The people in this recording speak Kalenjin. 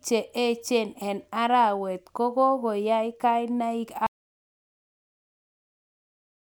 che echen en arawet kogokogai kainaig